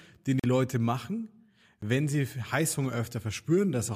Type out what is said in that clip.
den die Leute machen, wenn sie Heißhunger öfter verspüren, das auch